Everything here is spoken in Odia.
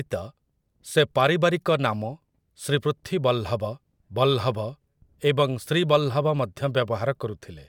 ସେ ପାରିବାରିକ ନାମ ଶ୍ରୀପୃଥ୍ୱୀବଲ୍ଲଭ, ବଲ୍ଲଭ ଏବଂ ଶ୍ରୀବଲ୍ଲଭ ମଧ୍ୟ ବ୍ୟବହାର କରୁଥିଲେ ।